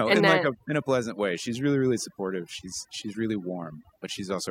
and in like a in a pleasant way. She's really, really supportive. She's she's really warm, but she's also